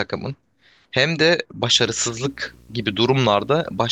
takımın hem de başarısızlık gibi durumlarda başkanın